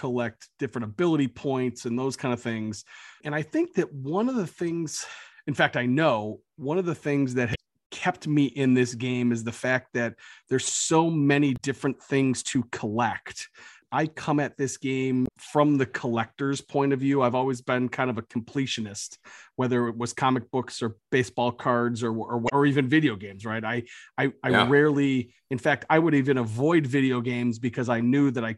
collect different ability points and those kind of things. And I think that one of the things, in fact, I know one of the things that kept me in this game is the fact that there's so many different things to collect I come at this game from the collector's point of view. I've always been kind of a completionist, whether it was comic books or baseball cards or or what or even video games, right? I I, I yeah. rarely, in fact, I would even avoid video games because I knew that I